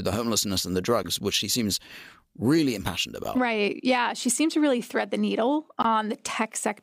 the homelessness and the drugs, which she seems really impassioned about. Right. Yeah. She seemed to really thread the needle on the tech